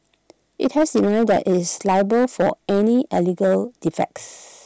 IT has denied that IT is liable for any A legal defects